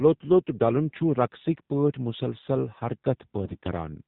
لوٚت لوٚت ڈلن چھ رقصکۍ پٲٹھۍ مُسلسل حرکت پٲدٕ کران۔